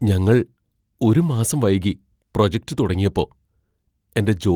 ഞങ്ങൾ ഒരു മാസം വൈകി പ്രൊജക്റ്റ് തുങ്ങിയപ്പോ , എന്റെ